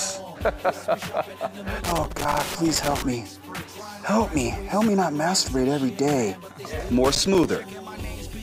oh God, please help me. Help me. Help me not masturbate every day. More smoother.